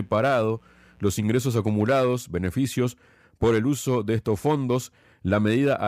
separado los ingresos acumulados, beneficios, por el uso de estos fondos, la medida